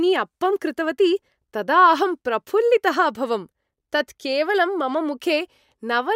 अप्पं कृतवती तदा अहं प्रफुल्लितः अभवम् । तत् केवलं मम मुखे